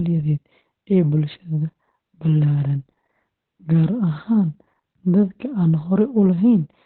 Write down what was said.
maaliyadeed ee bulshada ballaaran gaar ahaan dadka aan hore u lahayn